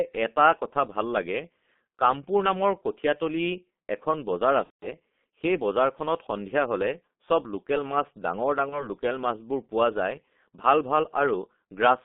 এটা কথা ভাল লাগে কামপুৰ নামৰ কঠীয়াতলি এখন বজাৰ সেই বজাৰখনত সন্ধিয়া হ'লে চব লোকেল মাছ ডাঙৰ ডাঙৰ লোকেল মাছবোৰ পোৱা যায় ভাল ভাল আৰু গ্ৰাছ